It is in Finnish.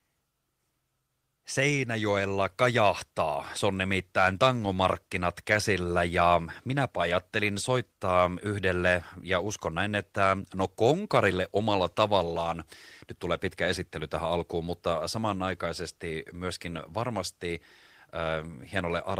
Seinäjoella kajahtaa. Se on nimittäin tangomarkkinat käsillä ja minä ajattelin soittaa yhdelle ja uskon näin, että no konkarille omalla tavallaan. Nyt tulee pitkä esittely tähän alkuun, mutta samanaikaisesti myöskin varmasti äh, hienolle